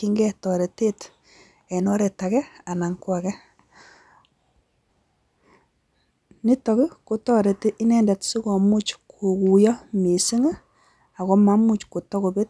makchingei toretet en oret age, nitok ko toreti inendet kokumuch koguiyo mising ako ma bet